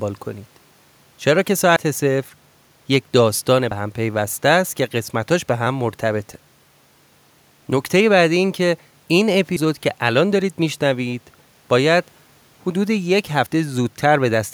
کنید چرا که ساعت صفر یک داستان به هم پیوسته است که قسمتاش به هم مرتبطه نکته بعدی این که این اپیزود که الان دارید میشنوید باید حدود یک هفته زودتر به دست